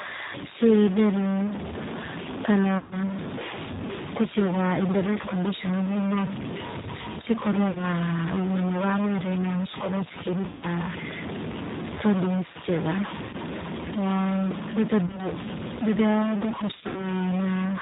ciĩ theru kana kũciga in the right conditions nĩguo cikorwo na ũgima mwega wa mwĩrĩ na oho cikorwo cikĩruta produce njega, nĩ tondũ rĩrĩa ngũkũ ciĩna